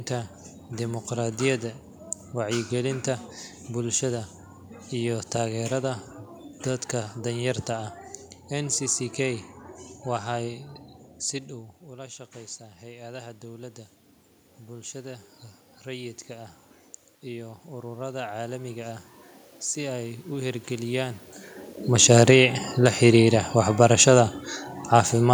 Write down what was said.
dimuqraadiyadda, wacyigelinta bulshada, iyo taageerada dadka danyarta ah. NCCK waxay si dhow ula shaqeysaa hay’adaha dowladda, bulshada rayidka ah, iyo ururada caalamiga ah si ay u hirgeliyaan mashaariic la xiriira waxbarashada, caafimaadka,